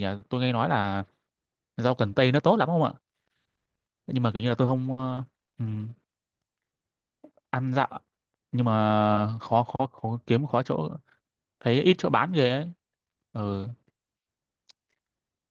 nhỉ tôi nghe nói là rau cần tây nó tốt lắm không ạ nhưng mà kiểu như là tôi không ờ, ừm, ăn dạo nhưng mà khó khó khó kiếm khó chỗ thấy ít chỗ bán ghê ấy ừ